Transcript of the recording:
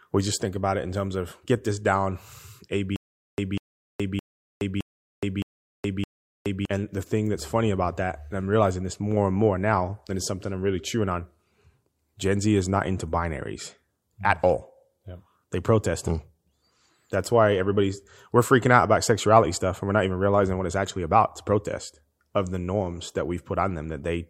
We just think about it in terms of get this down, A B and the thing that's funny about that, and I'm realizing this more and more now, and it's something I'm really chewing on. Gen Z is not into binaries at all. Yep. They protest them. Mm. That's why everybody's we're freaking out about sexuality stuff, and we're not even realizing what it's actually about. It's protest of the norms that we've put on them that they